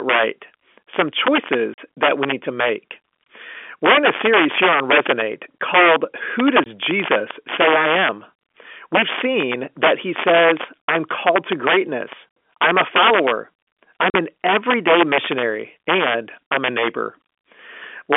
right, some choices that we need to make. We're in a series here on Resonate called Who Does Jesus Say I Am? We've seen that he says, I'm called to greatness, I'm a follower, I'm an everyday missionary, and I'm a neighbor.